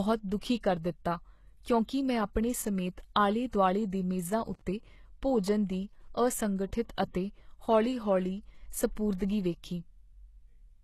ਬਹੁਤ ਦੁਖੀ ਕਰ ਦਿੱਤਾ ਕਿਉਂਕਿ ਮੈਂ ਆਪਣੇ ਸਮੇਤ ਆਲੇ ਦੁਆਲੇ ਦੇ ਮੇਜ਼ਾਂ ਉੱਤੇ ਭੋਜਨ ਦੀ ਅਸੰਗਠਿਤ ਅਤੇ ਹੌਲੀ ਹੌਲੀ ਸਪੁਰਦਗੀ ਵੇਖੀ